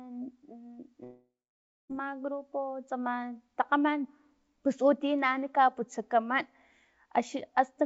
tsama grupo tsama takgaman pus u ti na an kaputsan kaman axi astan